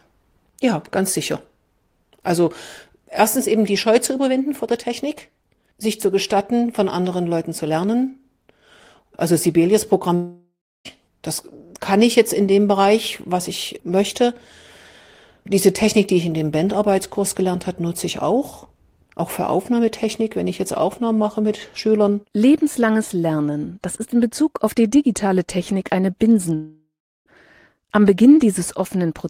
Ja, ganz sicher. Also erstens eben die Scheu zu überwinden vor der Technik, sich zu gestatten, von anderen Leuten zu lernen, also Sibelius Programm Das kann ich jetzt in dem Bereich, was ich möchte. Diese Technik, die ich in dem Bandarbeitskurs gelernt habe, nutze ich auch. Auch für Aufnahmetechnik, wenn ich jetzt Aufnahmen mache mit Schülern. Lebenslanges Lernen, das ist in Bezug auf die digitale Technik eine Binsenweisheit. Am Beginn dieses offenen